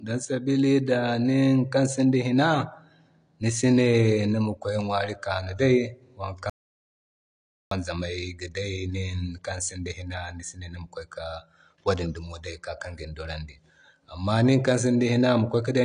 don sabili da nin kan sinda hina nisi ne nima kway ka ŋwari kaano day wo kan wanzamey ga day din, nin kan sinda hina nisi ne nima kway ka wadin kina day kan ŋin dorandi. Amma nin kan sinda hina nima kway ka day